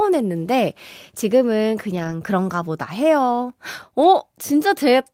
서운했는데 지금은 그냥 그런가 보다 해요. 어, 진짜 제가